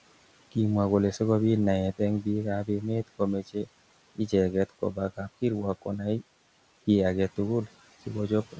Kimwa kole sikobit naet eng bik ab emet komeche icheket koba kap kirwok konai ki age tugul sikochop